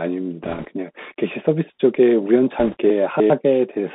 아닙니다. 그냥 객실 서비스 쪽에 우연찮게 하게 돼서